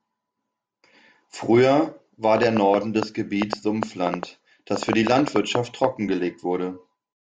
Früher war der Norden des Gebiets Sumpfland, das für die Landwirtschaft trockengelegt wurde.